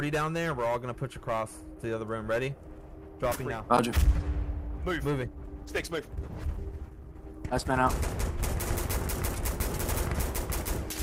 down there. We're all gonna push across to the other room. Ready? Dropping Free. now. Roger. Move. Moving. Sticks, move. Last man out.